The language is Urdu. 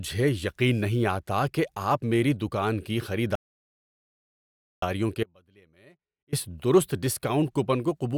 یقین نہیں آتا کہ آپ میری دکان کی خریداریوں کے اس درست ڈسکاؤنٹ کوپن کو قبول